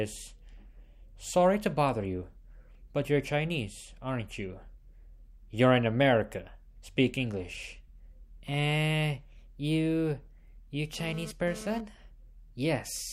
is Sorry to bother you, but you're Chinese, aren't you? You're in America. Speak English. Eh, you. you Chinese person? Yes.